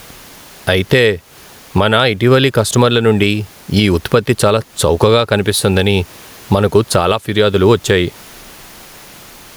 అయితే, మన ఇటీవలి కస్టమర్ల నుండి ఈ ఉత్పత్తి చాలా చౌకగా కనిపిస్తోందని మనకు చాలా ఫిర్యాదులు వచ్చాయి..